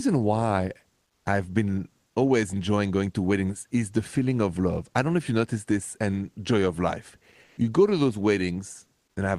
reason why I've been always enjoying going to weddings is the feeling of love. I don't know if you noticed this and joy of life. You go to those weddings, and I have